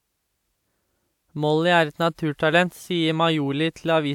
Molly er et naturtalent, sier Maioli til